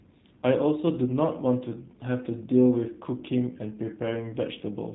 I also do not want to have to deal with cooking and preparing vegetables